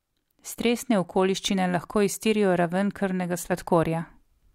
Stresne okoliščine lahko iztirijo raven krvnega sladkorja.